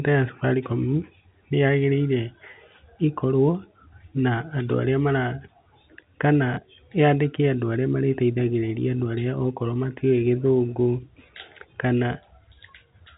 ta ya Safaricom ,ni yagĩrĩire ĩkorwo na andũ arĩa mara, kana yandike andũ arĩa marĩteithagĩrĩria andũ arĩa okorwo matiũĩ gĩthũngũ, kana